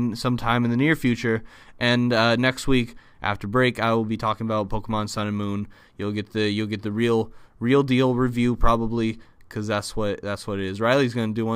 sometime in the near future. And uh, next week after break, I will be talking about Pokemon Sun and Moon. You'll get the you'll get the real real deal review probably because that's what that's what it is. Riley's gonna do one